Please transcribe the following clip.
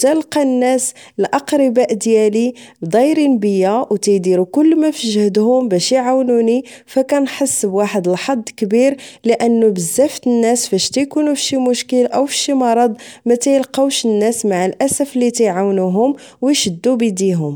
تلقا الناس الأقرباء ديالي ضيرين بيا أو تيديرو كل ما فجهدهم باش إعونوني فكنحس بواحد الحظ كبير لأنو بزاف تناس فاش كيكونو فشي مشكل أو فشي مرض متيلقاوش الناس مع الأسف يعونهوم ويشدو بديهم